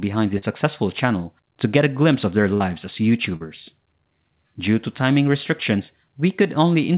behind this successful channel to get a glimpse of their lives as YouTubers. Due to timing restrictions, we could only